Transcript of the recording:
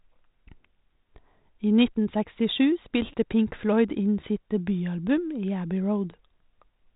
I 1967 spilte Pink Floyd inn sitt debutalbum i Abbey Road.